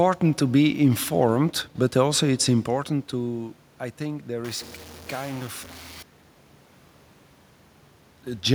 important to be informed but also it's important to i think there is kind of